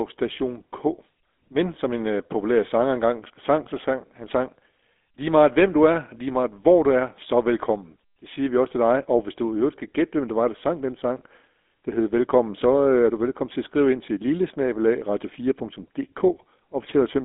station K. Men som en øh, populær sanger engang sang, så sang han sang, lige meget hvem du er, lige meget hvor du er, så velkommen. Det siger vi også til dig, og hvis du i øvrigt kan gætte, hvem det var, der sang den sang, der hed Velkommen, så øh, er du velkommen til at skrive ind til lillesnabelagradio 4dk og fortælle os, hvem